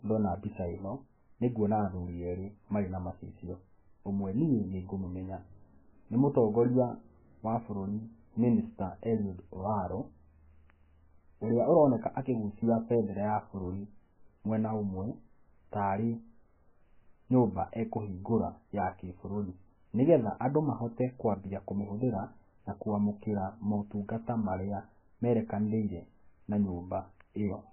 ndona mbica ĩno, nĩnguona athuri erĩ marĩ na macicio, ũmwe niĩ nĩngũmũmenya, nĩ mũtongoria wa bũrũri minister Eliud Ogalo, ũrĩa aroneka akĩgucia bendera ya bũrũri mwena ũmwe, tarĩ, nyũmba ekũhingũra ya kĩbũrũri nĩgetha andũ mahote kwambia kũmĩhũthĩra na kwamũkĩra motungata marĩa merĩkanĩire na nyũmba ĩyo.